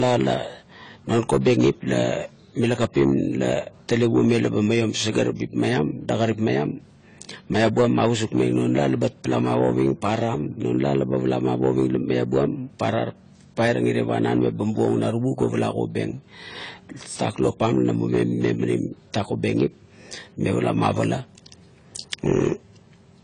la non kobengip la mila kapim la tale puomeng la ba maiom sagarabip maiam, dagarip maiam, meabuam mavusuk meng, non la ba pala mavaving param, non la, la ba pala mavaving la muabuam parar-paring irie panan meba muvang narubu ga ovala kobeng. Tatak lop pam la namo memaning kobengip, maime pala mauala